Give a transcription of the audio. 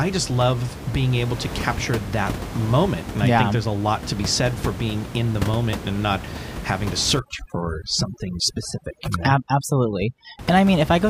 I just love being able to capture that moment, and I yeah. think there's a lot to be said for being in the moment and not having to search for something specific. You know? Ab- absolutely, and I mean, if I go